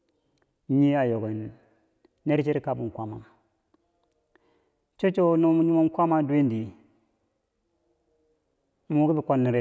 nii a yoken nercher kabum kwaama cho chow no mo nyimo kwaama duwe di, mo win ki bi kwan neret